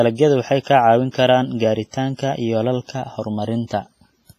Dalagyadu waxay kaa caawin karaan gaaritaanka yoolalka horumarinta.